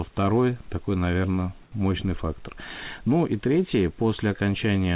второй такой, наверное, мощный фактор. Ну и третий, после окончания